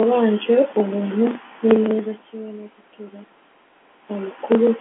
uwabanje ubuntu n'ineza kimwe no gutura abakuru